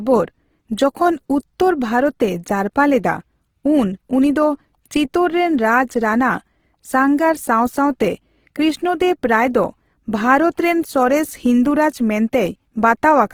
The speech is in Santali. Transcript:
ᱵᱟᱵᱚᱨ ᱡᱚᱠᱷᱚᱱ ᱩᱛᱛᱚᱨ ᱵᱷᱟᱨᱚᱛᱼᱮ ᱡᱟᱨᱯᱟ ᱞᱮᱫᱟ, ᱩᱱ ᱩᱱᱤᱫᱚ ᱪᱤᱛᱳᱨ ᱨᱮᱱ ᱨᱟᱡᱽ ᱨᱟᱱᱟ ᱥᱟᱝᱜᱟᱨ ᱥᱟᱣ ᱥᱟᱣᱛᱮ ᱠᱨᱤᱥᱱᱚᱫᱮᱵᱽ ᱨᱟᱭ ᱫᱚ ᱵᱷᱟᱨᱚᱛ ᱨᱮᱱ ᱥᱚᱨᱮᱥ ᱦᱤᱱᱫᱩ ᱨᱟᱡᱽ ᱢᱮᱱᱛᱮᱭ ᱵᱟᱛᱟᱣ